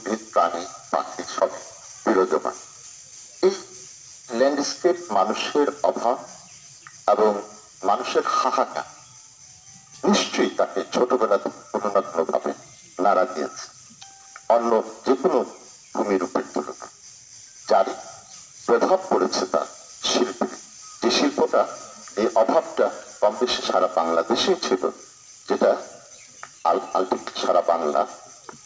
উদ্ভিদ প্রাণী পাখি সব বিরোধমান এই ল্যান্ডস্কেপ মানুষের অভাব এবং মানুষের হাহাকার তাকে ছোটবেলা ভাবে নাড়া দিয়েছে অন্য যে কোনো ভূমিরূপের তুলনায় যার প্রভাব পড়েছে তার শিল্পে যে শিল্পটা এই অভাবটা কম বেশি সারা বাংলাদেশেই ছিল যেটা আলটিমেট সারা বাংলা